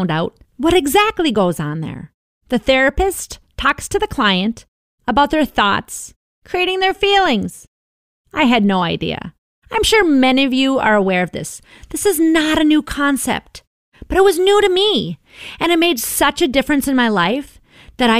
out what exactly goes on there. The therapist talks to the client about their thoughts, creating their feelings. I had no idea. I'm sure many of you are aware of this. This is not a new concept, but it was new to me. And it made such a difference in my life that I